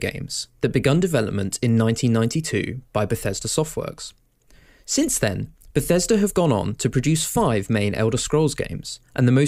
games that begun development in 1992 by Bethesda Softworks. Since then, Bethesda have gone on to produce five main Elder Scrolls games, and the most